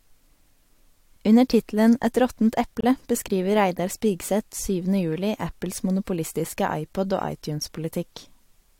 Under tittelen "Et råttent eple" beskriver Reidar Spigseth 7. juli Apples monopolistiske iPod- og iTunes-politikk.